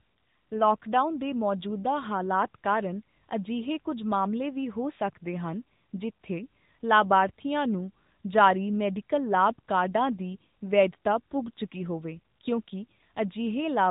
lockdown ਦੇ ਮੌਜੂਦਾ ਹਾਲਾਤ ਕਾਰਨ, ਅਜਿਹੇ ਕੁਝ ਮਾਮਲੇ ਵੀ ਹੋ ਸਕਦੇ ਹਨ, ਜਿੱਥੇ ਲਾਭਾਰਥੀਆਂ ਨੂੰ ਜਾਰੀ ਮੈਡੀਕਲ ਲਾਭ ਕਾਰਡਾਂ ਦੀ ਵੈਧਤਾ ਪੁੱਗ ਚੁੱਕੀ ਹੋਵੇ ਕਿਉਂਕਿ ਅਜਿਹੇ